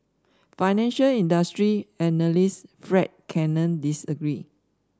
financial industry analyst Fred Cannon disagreed